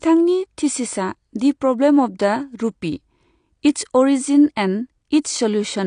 बिथांनि थीसिसआ 'the problem of the rupee its origin and its सल्यूशन'मोन।